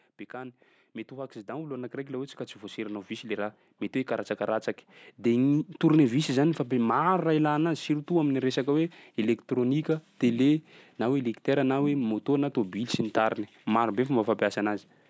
bekana, mety ho accident olo anankiraiky laha ohatsy tsy voaserinao visy le raha, mety hoe hikaratsakaratsaky. De igny tournevis zany fa be maro raha ilàna azy surtout amin'ny resaka hoe elektrônika, tele, na hoe lecteur na hoe moto na tômbily sy ny tariny. Maro be fomba fampiasa anazy.